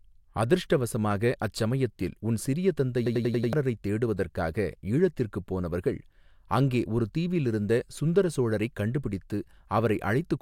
அதிர்ஷ்டவசமாக அச்சமயத்தில் உன் சிறிய தந்தையின் குமாரரைத் தேடுவதற்காக ஈழத்திற்குப் போனவர்கள், அங்கே ஒரு தீவிலிருந்த சுந்தர சோழரைக் கண்டுபிடித்து, அவரை அழைத்துக்